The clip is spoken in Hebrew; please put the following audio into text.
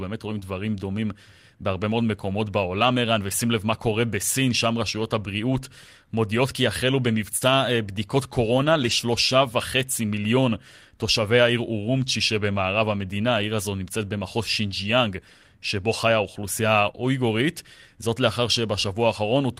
באמת רואים דברים דומים בהרבה מאוד מקומות בעולם, ערן, ושים לב מה קורה בסין, שם רשויות הבריאות מודיעות כי יחלו במבצע אה, בדיקות קורונה לשלושה וחצי מיליון תושבי העיר אורומצ'י שבמערב המדינה, העיר הזו נמצאת במחוז שינג'יאנג. שבו חיה האוכלוסייה האויגורית, זאת לאחר שבשבוע האחרון אותרו